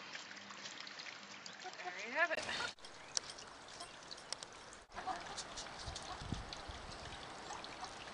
have it.